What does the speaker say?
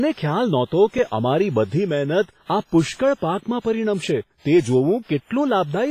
મને ખ્યાલ નહોતો કે અમારી બધી મહેનત આ પુષ્કળ પાકમાં પરિણમશે તે જોવું કેટલું લાભદાયી